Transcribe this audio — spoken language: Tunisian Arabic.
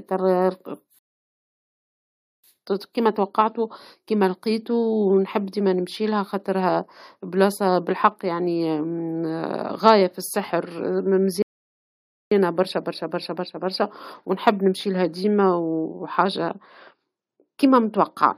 كما توقعتوا كما لقيتوا نحب ديما نمشيلها خاطرها مكان غاية في السحر مزيانة برشا برشا برشا ونحب نمشيلها ديما وحاجة كما متوقعة